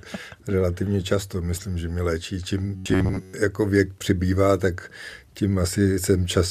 relativně často. Myslím, že mě léčí. Čím, čím jako věk přibývá, tak tím asi jsem